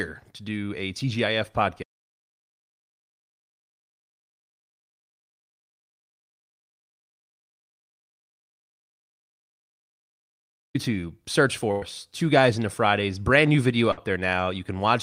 here to do a TGIF podcast. YouTube, search for us, Two Guys into Fridays, brand new video up there now. You can watch